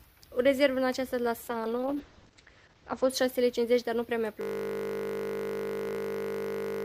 rezerv în aceasta de la Sano a fost 6,50 dar nu prea mi-a plăcut prea